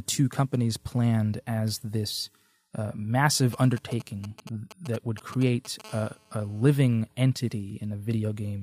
two companies planned as this uh, massive undertaking that would create a, a, living entity in a video game